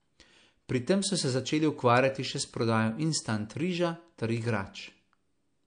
Pri tem so se začeli ukvarjati še s prodajo instant riža ter igrač.